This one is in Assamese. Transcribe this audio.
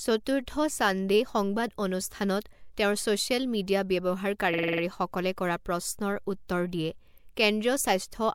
চতুৰ্থ ছানডে সংবাদ অনুষ্ঠানত তেওঁৰ ছচিয়েল মিডিয়া ব্যবহাৰকাৰীসকলে কৰা প্ৰশ্নৰ উত্তৰ দিয়ে কেন্দ্ৰীয় স্বাস্থ্য